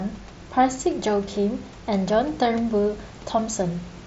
Parsick Joaquim and John Turnbull Thomson